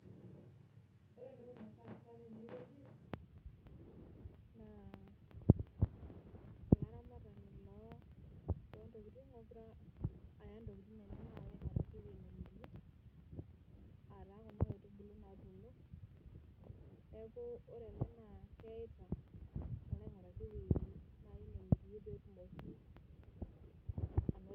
ore entoki nagira aasa teneweji naa olaramatani loo itokitin egira aya intokitin enyanak neeku ore ele naa keita alo aing'uraki eweji nemirie pee etumoki anato